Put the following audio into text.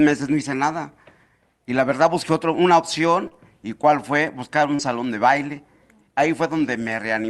meses no hice nada. Y la verdad busqué otra, una opción, y cuál fue buscar un salón de baile. Ahí fue donde me